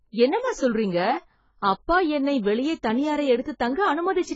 என்னம்மா சொல்றீங்க... அப்பா என்னை வெளியே தனி அறை எடுத்து தங்க அனுமதிச்சிட்டாரா...